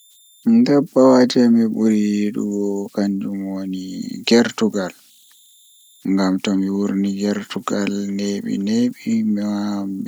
Ndabbawa jei mi buri yidugo kanjum woni gertugal ngam tomi wurni gertugam neebi-neebi mi wawan mi